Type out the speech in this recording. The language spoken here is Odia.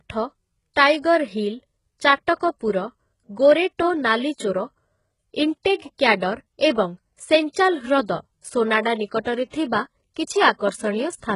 ମଠ, ଟାଇଗର ହିଲ, ଚାଟକପୁର, ଗୋରେଟୋ ନାଲିଚୋର, ଇଣ୍ଟେକ୍ କ୍ୟାଡର୍ ଏବଂ ସେଞ୍ଚାଲ୍ ହ୍ରଦ ସୋନାଡା ନିକଟରେ ଥିବା କିଛି ଆକର୍ଷଣୀୟ ସ୍ଥାନ